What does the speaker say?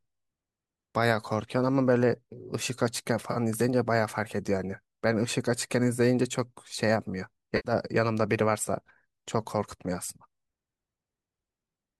bayağı korkuyorsun ama böyle ışık açıkken falan izleyince bayağı fark ediyor yani. Ben ışık açıkken izleyince çok şey yapmıyor. da yanımda biri varsa çok korkutmuyor aslında.